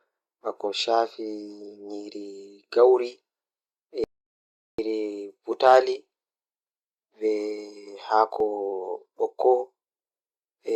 haɓɓude nguurndam. Ɓeɗɗo e hoore, rewɓe ngam rewɓe waɗa ko protein e